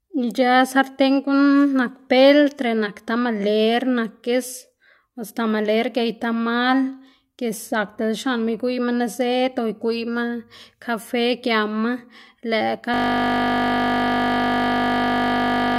ic̲h̲ë sarten guꞌn nak peltre, nak tamaler, nak gis, bos tamaler gey tamal, gis zak dil xlaꞌnma igwiꞌyma niszed o igwiꞌyma kafe giama, lëꞌ